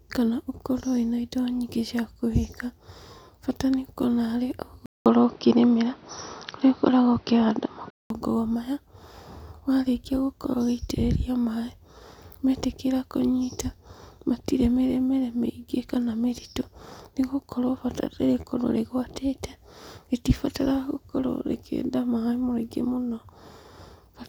kana ũkorwo wĩna indo nyingĩ ciakũ kũwĩka. Bata nĩ ũkorwo na harĩa ũgũkorwo ũkĩrĩmĩra harĩa ũkoragwo ũkũhanda makongo o maya, warĩkia gũkorwo ũgĩitĩrĩria maaĩ. Metĩkĩra kũnyita matirĩ mĩrĩmĩre mĩingĩ kana mĩritu. Nĩ gũkorwo bata nĩ rĩkorwo rĩgwatĩte, rĩtibataraga gũkorwo rĩkĩenda maaĩ maingĩ mũno bata